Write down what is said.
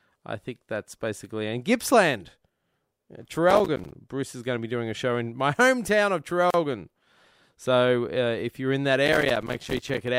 I think that's basically and Gippsland. Yeah, Traralgon. Bruce is going to be doing a show in my hometown of Traralgon. So uh, if you're in that area, make sure you check it